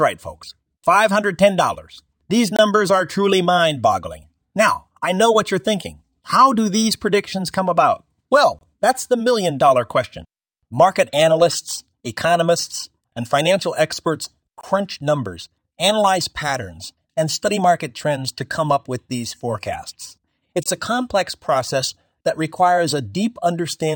right, folks. $510. These numbers are truly mind boggling. Now, I know what you're thinking. How do these predictions come about? Well, that's the million dollar question. Market analysts, economists, and financial experts crunch numbers, analyze patterns, and study market trends to come up with these forecasts. It's a complex process that requires a deep understanding